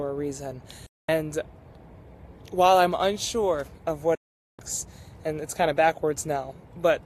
a reason. And while I'm unsure of what next, and it's kind of backwards now, but